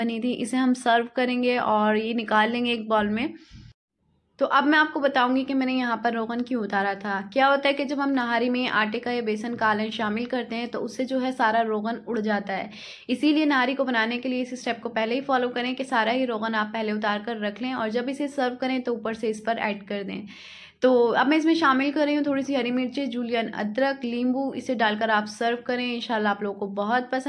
बनी थी इसे हम सर्व करेंगे और ये निकाल लेंगे एक बॉल में तो अब मैं आपको बताऊंगी कि मैंने यहाँ पर रोगन क्यों उतारा था क्या होता है कि जब हम नहारी में आटे का या बेसन का आलन शामिल करते हैं तो उससे जो है सारा रोगन उड़ जाता है इसीलिए नहारी को बनाने के लिए इस स्टेप को पहले ही फॉलो करें कि सारा ही रोगन आप पहले उतार कर रख लें और जब इसे सर्व करें तो ऊपर से इस पर ऐड कर दें तो अब मैं इसमें शामिल कर रही हूँ थोड़ी सी हरी मिर्ची जूलियन अदरक लींबू इसे डालकर आप सर्व करें इनशाला आप लोगों को बहुत पसंद